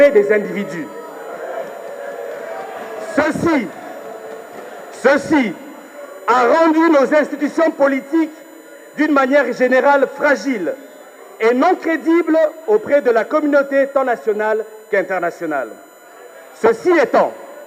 des individus. Ceci, ceci a rendu nos institutions politiques d'une manière générale fragiles et non crédibles auprès de la communauté tant nationale qu'internationale. Ceci étant,